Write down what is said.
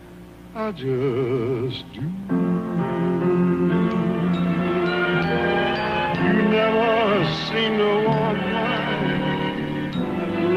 why I just do. seem to want my